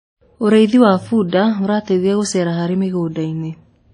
ũrĩithi wa bunda urateithia gucera harĩ mĩgũnda-inĩ